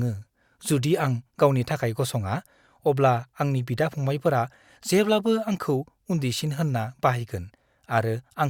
जुदि आं गावनि थाखाय गसङा, अब्ला आंनि बिदा-फंबायफोरा जेब्लाबो आंखौ उन्दैसिन होनना बाहायगोन आरो